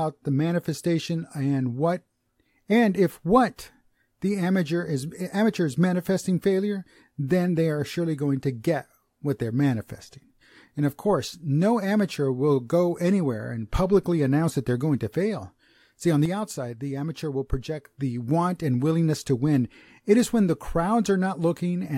about the manifestation and what, and if what the amateur is, amateur is manifesting failure, then they are surely going to get what they're manifesting. And of course, no amateur will go anywhere and publicly announce that they're going to fail. See, on the outside, the amateur will project the want and willingness to win. It is when the crowds are not looking and